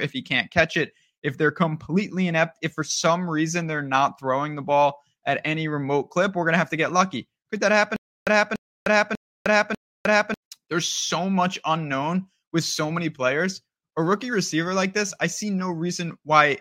if he can't catch it, if they're completely inept, if for some reason they're not throwing the ball at any remote clip, we're going to have to get lucky. Could that happen? there's so much unknown with so many players. A rookie receiver like this, I see no reason why